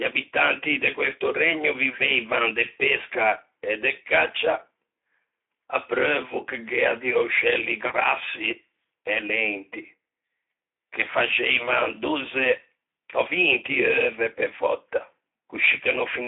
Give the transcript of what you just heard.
abitanti de questo regno viveivan de pesca e de caccia, apreuvo che gh'ea di öxelli grassi e lenti, che favan dozze ò vinti euve pe vòtta, coscì che no